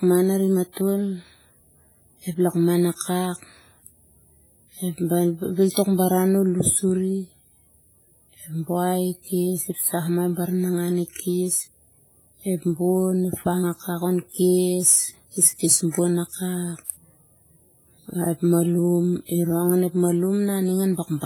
Ep lakman akak, bel baran ol lus suri. Ep buai ikes ep baranangan ikes ep bon ep fang akak kon kes. Keskes bon akak, irong on ep malum na aning an bakbak.